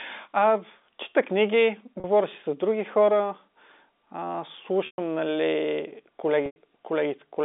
А, чета книги, говоря си с други хора, а, слушам нали, колеги, колегите,